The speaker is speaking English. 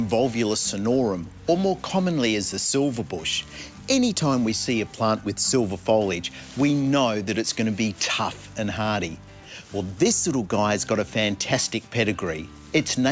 Convolvulus cneorum, or more commonly as the silverbush. Anytime we see a plant with silver foliage, we know that it's going to be tough and hardy. Well, this little guy's got a fantastic pedigree. It's